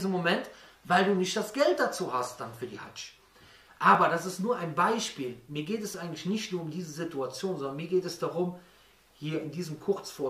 Moment, weil du nicht das Geld dazu hast dann für die Hajj. Aber das ist nur ein Beispiel. Mir geht es eigentlich nicht nur um diese Situation, sondern mir geht es darum, hier in diesem Kurzvortrag,